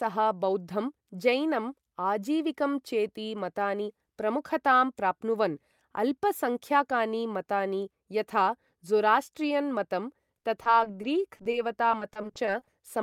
सह बौद्धं, जैनम्, अजीविकं चेति मतानि प्रमुखतां प्राप्नुवन्, अल्पसङ्ख्याकानि मतानि यथा ज़ोरास्ट्रियन् मतं तथा ग्रीक् देवता मतं च